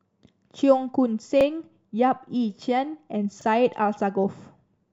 Cheong Koon Seng Yap Ee Chian and Syed Alsagoff